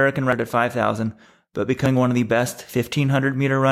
American record at 5,000, but becoming one of the best 1500 meter